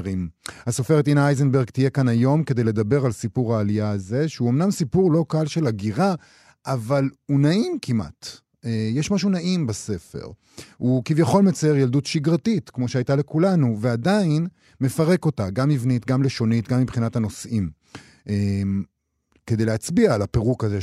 הסופרת אינה אייזנברג תהיה כאן היום כדי לדבר על סיפור העלייה הזה, שהוא אמנם סיפור לא קל של הגירה, אבל הוא נעים כמעט. אה, יש משהו נעים בספר. הוא כביכול מצייר ילדות שגרתית, כמו שהייתה לכולנו, ועדיין מפרק אותה, גם מבנית, גם לשונית, גם מבחינת הנושאים. אה, כדי להצביע על הפירוק הזה